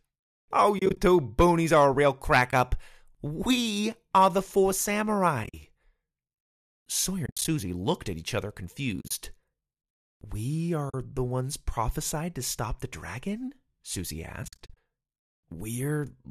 Oh, you two boonies are a real crack up. We are the four samurai. Sawyer and Susie looked at each other confused. We are the ones prophesied to stop the dragon? Susie asked. We're